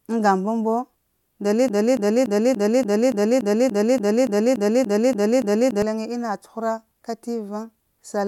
ŋ ga mbambo, nda li guleŋe ina cuhura ka ti vuŋ,